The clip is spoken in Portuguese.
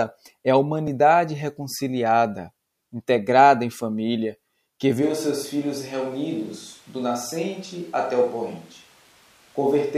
é a humanidade reconciliada, integrada em família, que vê os seus filhos reunidos, do nascente até o poente. Converter-se,